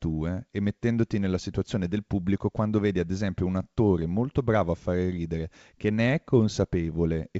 tue e mettendoti nella situazione del pubblico quando vedi ad esempio un attore molto bravo a fare ridere, che ne è consapevole e